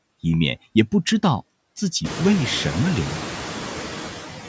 一面也不知道自己为什么流